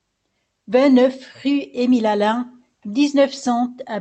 vingt-neuf rue Émile Alain, dix-neuf, cent à